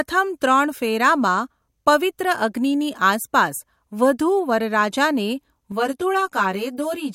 પ્રથમ ત્રણ ફેરામાં પવિત્ર અગ્નિની આસપાસ વધૂ વરરાજાને વર્તુળાકારે દોરી